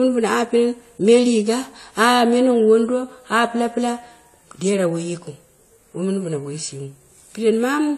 min bina ah mɨnen me riga aha, me nong wando, ah pɨla pɨla dera woi yiku. Woi min bina woyi shimiu. Pinen mamu